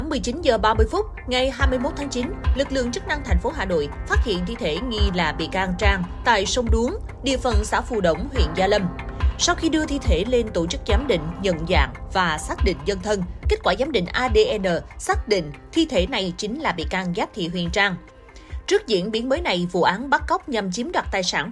19 giờ 30 phút ngày 21 tháng 9, lực lượng chức năng thành phố Hà Nội phát hiện thi thể nghi là bị can Trang tại sông Đuống, địa phận xã Phù Đổng, huyện Gia Lâm. Sau khi đưa thi thể lên tổ chức giám định, nhận dạng và xác định dân thân, kết quả giám định ADN xác định thi thể này chính là bị can Giáp Thị Huyền Trang, Trước diễn biến mới này, vụ án bắt cóc nhằm chiếm đoạt tài sản